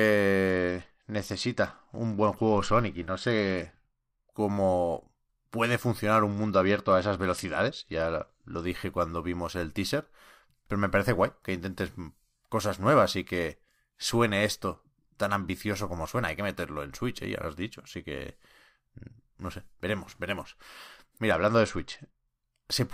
que necesita un buen juego Sonic y no sé cómo puede funcionar un mundo abierto a esas velocidades, ya lo dije cuando vimos el teaser, pero me parece guay que intentes cosas nuevas y que suene esto tan ambicioso como suena. Hay que meterlo en Switch, ¿eh? ya lo has dicho, así que mm, no sé, veremos, veremos. Mira, hablando de Switch, se